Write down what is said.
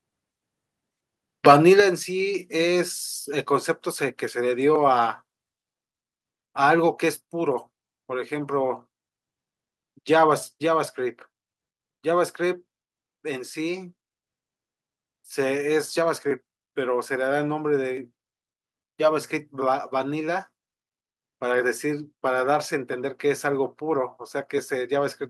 Vanilla en sí es el concepto se- que se le dio a, a algo que es puro. Por ejemplo, Javas- JavaScript. JavaScript en sí se, es JavaScript, pero se le da el nombre de JavaScript va- Vanilla para decir, para darse a entender que es algo puro, o sea que es el JavaScript